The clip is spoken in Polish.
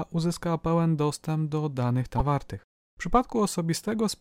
uzyska pełen dostęp do danych tam zawartych. W przypadku osobistego